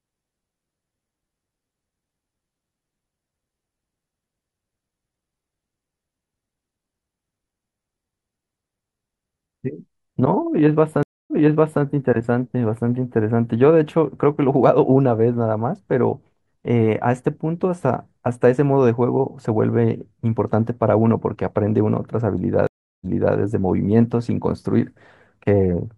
Sí. No, y es bastante interesante, bastante interesante. Yo, de hecho, creo que lo he jugado una vez nada más, pero eh, a este punto, hasta, hasta ese modo de juego se vuelve importante para uno porque aprende uno otras habilidades de movimiento sin construir, que,